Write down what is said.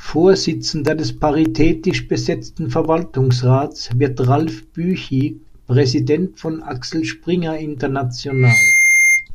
Vorsitzender des paritätisch besetzten Verwaltungsrats wird Ralph Büchi, Präsident von Axel Springer International.